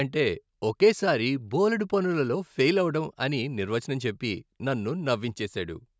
అంటే ఒకేసారి బోలెడు పనులలో ఫెయిలవ్వడం అని నిర్వచనం చెప్పి నన్ను నవ్వించేసాడు.